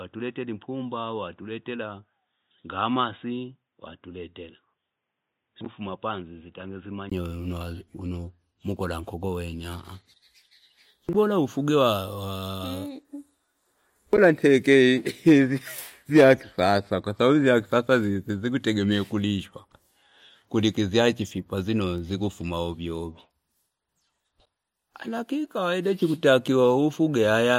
impumba au watuletea nga amasi watuleta zikifuma panzi zitangezima nye wino mukola nkoko aweni! bora inteke zya kisasa kwa sababu za kisiasa zizi zikutegemea ukulishwa kuliko zyachifipa zino zikufuma ovyo ovyo lakini ikawaida chikutakiwe ufuge aya